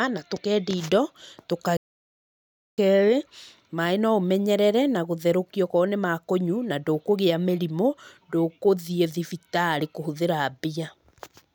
na tũkendia indo, tũkagĩa wakerĩ, maĩ noũmenyerere na gũtherũkia oko nĩma kũnyu na ndũkũgĩa mĩrimũ, ndũkũthi thibitarĩ kũhũthĩra mbia.